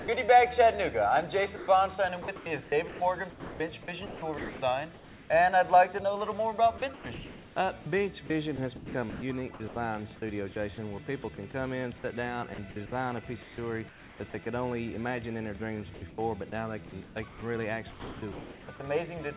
Goodie Bag Chattanooga. I'm Jason Von Stein and with me is David Morgan from Bench Vizion Jewelry Design and I'd like to know a little more about Bench Vizion. Uh, Bench Vizion has become a unique design studio, Jason, where people can come in, sit down, and design a piece of jewelry that they could only imagine in their dreams before, but now they can they can really actually do it. It's amazing that